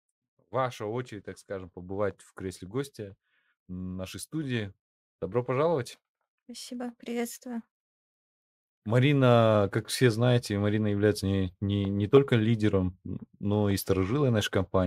ваша очередь, так скажем, побывать в кресле гостя нашей студии. Добро пожаловать. Спасибо, приветствую. Марина, как все знаете, Марина является не, не, не только лидером, но и сторожилой нашей компании.